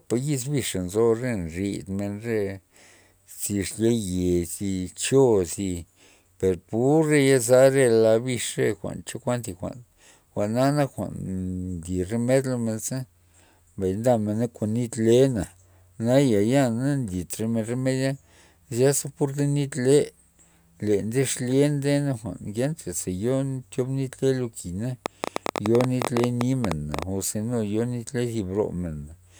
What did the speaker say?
yiz bixa nzo re nrid men re thi xlye ye zi cho o zi per pur re yeza re la re la bix re chokuan thi jwa'n jwa'na nak jwa'n nli romed lomenza mbay nda men na kon nit lena nayana ya na nlitramen romed ya zyasa purta nit le le nde xlye na ngenta ze thiob nit le lo ki'na na yo nit le nimen o zi no yo nit le zi bromen na.